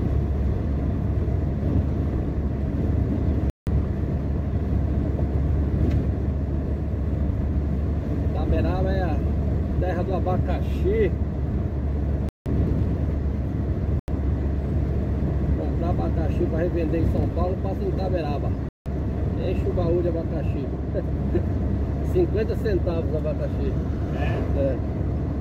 Paulo passa em Itaberaba. Enche o baú de abacaxi. 50 centavos abacaxi. É? é.